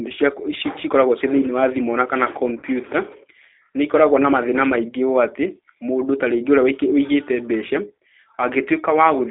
ici cikoragwo ciĩ thĩiniĩ wa thimũ ona kana kompiuta, nĩ ikoragwo na mathĩna maingĩ ũũ atĩ, mũndũ ta rĩngĩ ũrĩa ũigĩte mbeca angĩtuĩka wa gũthiĩ